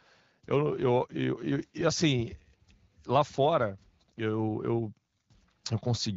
Eu, eu, eu, eu, assim, lá fora, eu, eu, eu conseguia.